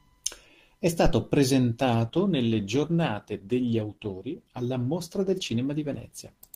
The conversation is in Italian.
È stato presentato nelle Giornate degli autori alla Mostra del Cinema di Venezia.